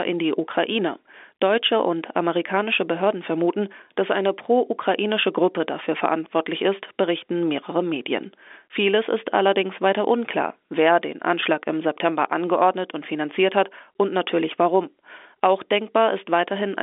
in die Ukraine. Deutsche und amerikanische Behörden vermuten, dass eine pro-ukrainische Gruppe dafür verantwortlich ist, berichten mehrere Medien. Vieles ist allerdings weiter unklar, wer den Anschlag im September angeordnet und finanziert hat und natürlich warum. Auch denkbar ist weiterhin